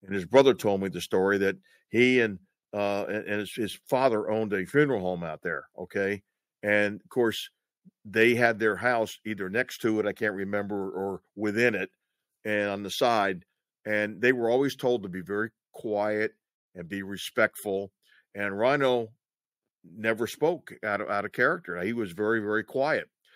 and his brother told me the story that he and uh, and, and his, his father owned a funeral home out there. Okay, and of course they had their house either next to it, I can't remember, or within it, and on the side, and they were always told to be very quiet and be respectful. And Rhino never spoke out of, out of character. He was very, very quiet.